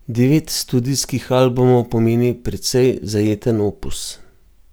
Devet studijskih albumov pomeni precej zajeten opus.